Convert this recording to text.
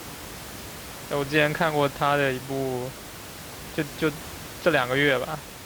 那我之前看过他的一部，就就这两个月吧，